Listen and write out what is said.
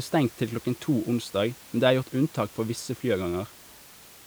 blir stengt til kl. 02 onsdag, men det er gjort unntak for visse flyavganger.